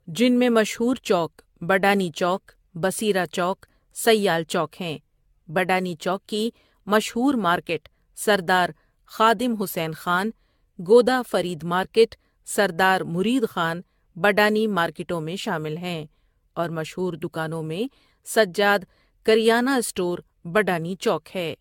جن میں مشہورچوک بڈانی چوک، بصیرہ چوک، سیال چوک ہیں، بڈانی چوک کی مشہورمارکیٹ سردارخادم حسین خان، گودافریدمارکیٹ، سردارمریدخان بڈانی مارکیٹوں میں شامل ہیں اورمشہوردوکانوں میں سجادکریانہ سٹوربڈانی چوک ہے۔